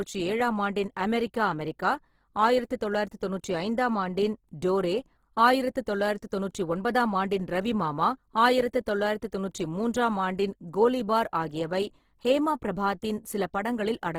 தொண்ணூற்றி ஏழாம் ஆண்டின் அமெரிக்கா அமெரிக்கா, ஆயிரத்து தொள்ளாயிரத்து தொண்ணூற்றி ஐந்தாம் ஆண்டின் டோரே, ஆயிரத்து தொள்ளாயிரத்து தொண்ணூற்றி ஒன்பதாம் ஆண்டின் ரவிமாமா, ஆயிரத்து தொள்ளாயிரத்து தொண்ணூற்றி மூன்றாம் ஆண்டின் கோலிபார் ஆகியவை ஹேமா பிரபாத்தின் சில படங்களில்